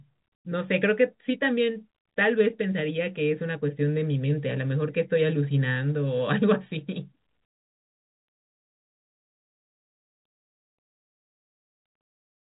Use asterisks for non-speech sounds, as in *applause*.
no sé, creo que sí también, tal vez pensaría que es una cuestión de mi mente, a lo mejor que estoy alucinando o *laughs* algo así.